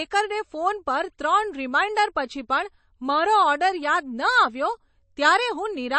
બેકરને phone પર ત્રણ reminder પછી પણ મારો ઓર્ડર યાદ ન આવ્યો ત્યારે હું